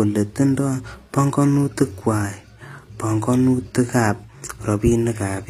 kole tindoi panganutik kwai panganutik ab robinik ab